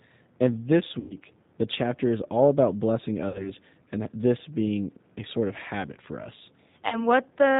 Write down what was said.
And this week, the chapter is all about blessing others and this being a sort of habit for us. what the